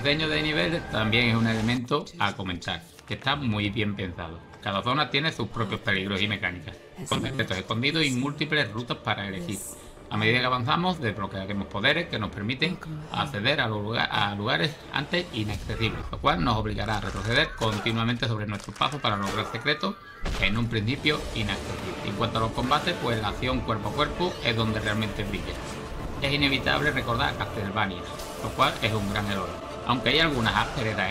diseño de niveles también es un elemento a comentar que está muy bien pensado. Cada zona tiene sus propios peligros y mecánicas, con secretos escondidos y múltiples rutas para elegir. A medida que avanzamos, desbloquearemos poderes que nos permiten acceder a, lugares antes inaccesibles, lo cual nos obligará a retroceder continuamente sobre nuestros pasos para lograr secretos en un principio inaccesibles. En cuanto a los combates, pues la acción cuerpo a cuerpo es donde realmente brilla. Es inevitable recordar Castlevania, lo cual es un gran error aunque hay algunas asperezas